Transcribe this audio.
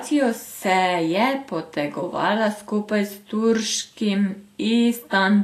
se je potegovala skupaj s turškim Istanbulom.